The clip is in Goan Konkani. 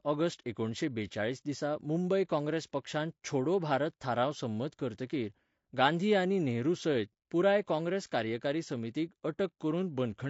ऑगस्ट एकुणशे बेचाळीस दिसा मुंबय काँग्रेस पक्षान छोडो भारत थाराव संमत करतकीर, गांधी आनी नेहरूसयत, पुराय काँग्रेस कार्यकारी समितीक अटक करून बंदखणींत